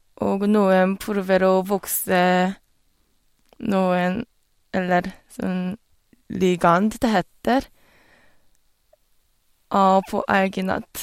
Og noen prøver å vokse noen eller sånn ligant, det heter, på alginat.